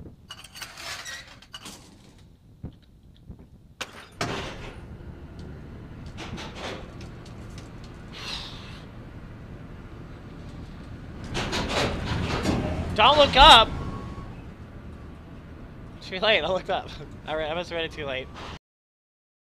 Don't look up! too late. I looked up. I, I must have read it too late.